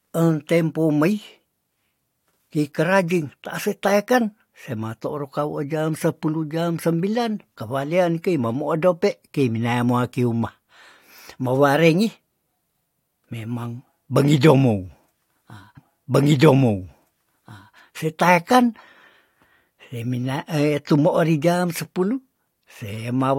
En tempo meih, ikerajing tase taeken sematoro kau jam sepuluh jam sembilan kawalian nikei mamu odope kei mina moakiuma, mowarengi memang begidomu hah setaeken se mina tumo ori jam sepuluh se mawa